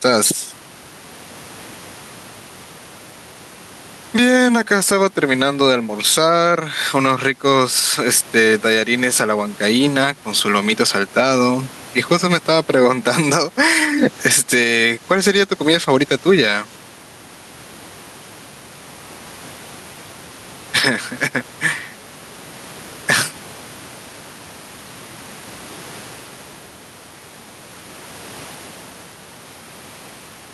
estás? Bien, acá estaba terminando de almorzar, unos ricos este, tallarines a la huancaína con su lomito saltado. Y justo me estaba preguntando, este, ¿cuál sería tu comida favorita tuya?